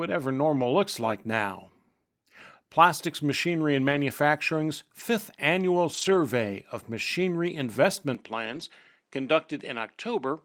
whatever normal looks like now. Plastics Machinery and Manufacturing's fifth annual survey of machinery investment plans, conducted in October,